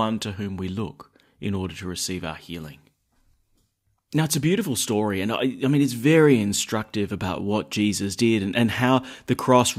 one to whom we look in order to receive our healing. Now, it's a beautiful story, and I, I mean, it's very instructive about what Jesus did and, and how the cross